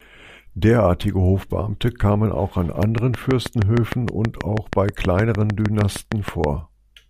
Derartige Hofbeamte kamen auch an anderen Fürstenhöfen und auch bei kleineren Dynasten vor.